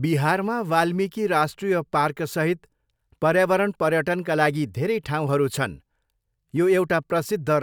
बिहारमा वाल्मीकि राष्ट्रिय पार्कसहित पर्यावरण पर्यटनका लागि धेरै ठाउँहरू छन्, यो एउटा प्रसिद्ध